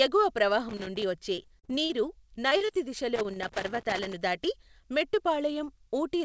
ఎగువ ప్రవాహం నుండి వచ్చే నీరు నైరుతి దిశలో ఉన్న పర్వతాలను దాటి మెట్టుపాళయం ఊటీ